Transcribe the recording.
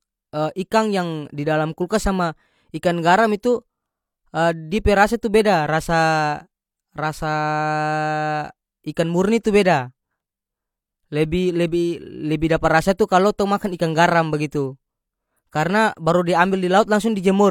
ikang yang di dalam kulkas sama ikan garam itu dia pe rasa tu beda rasa- rasa ikan murni tu beda lebih- lebih dapa rasa tu kalo tong makan ikan garam bagitu karena baru diambil di laut langsung dijemur